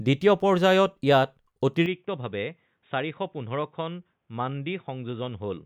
দ্বিতীয় পৰ্যায়ত ইয়াত অতিৰিক্তভাৱে ৪১৫খন মাণ্ডি সংয়োজন হ'ল।